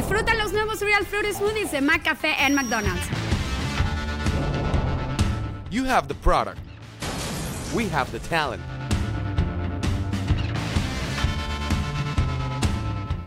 Disfruta los nuevos Real Fruit Smoothies de McCafe en McDonald's. You have the product. We have the talent.